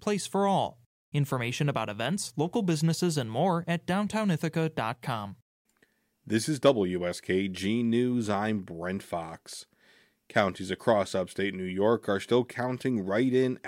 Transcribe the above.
place for all. Information about events, local businesses, and more at downtownithaca.com. This is WSKG News. I'm Brent Fox. Counties across upstate New York are still counting write in,